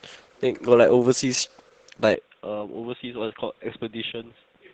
then got like overseas like um overseas what is it called expeditions